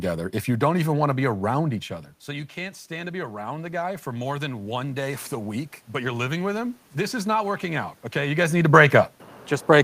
together if you don't even want to be around each other? So you can't stand to be around the guy for more than one day of the week, but you're living with him? This is not working out, okay? You guys need to break up. Just break